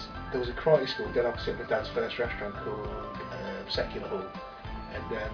there was a karate school dead opposite my dad's first restaurant called uh, Secular Hall and then